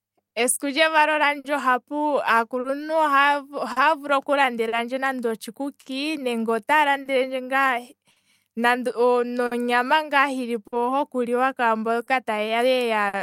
esiku lyevalo lyandje aakuluntu ohavu oha vulu oku landelandje nande otshikuki, nenge ta landelendje ngaa nande onyama ngaa hilipo hoku liwa kwaamboka ta yeya